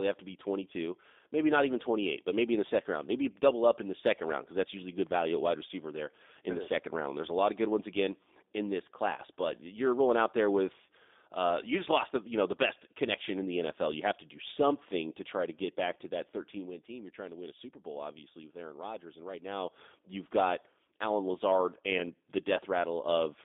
have to be 22, maybe not even 28, but maybe in the second round. Maybe double up in the second round because that's usually good value at wide receiver there in the second round. There's a lot of good ones again in this class, but you're rolling out there with uh, you just lost the you know the best connection in the NFL. You have to do something to try to get back to that 13 win team. You're trying to win a Super Bowl, obviously, with Aaron Rodgers, and right now you've got Allen Lazard and the death rattle of